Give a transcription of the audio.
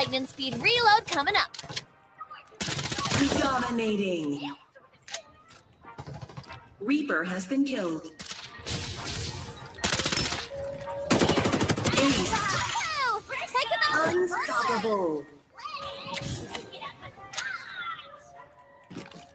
Lightning speed reload coming up. Dominating. Reaper has been killed. Ace. Take him out. Unstoppable.